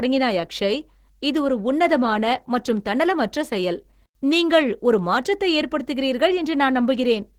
தொடங்கினாய், அக்‌ஷய்! இது ஒரு உன்னதமான மற்றும் தன்னலமற்ற செயல், நீங்கள் ஒரு மாற்றத்தை ஏற்படுத்துகிறீர்கள் என்று நான் நம்புகிறேன்.